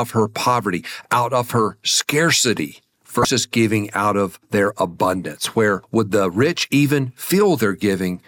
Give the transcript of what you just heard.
of her poverty, out of her scarcity versus giving out of their abundance, where would the rich even feel their giving?